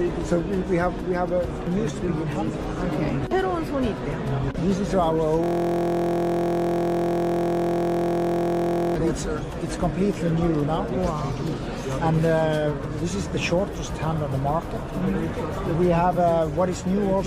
So we, we have we have a new speaking hand. Okay. 새로운 손이 있대요. This is our old it's, it's completely new now. Wow. And uh, this is the shortest hand on the market. Mm-hmm. We have what is new